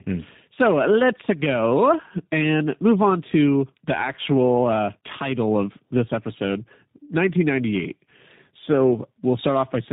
Mm. So let's go and move on to the actual uh, title of this episode 1998. So we'll start off by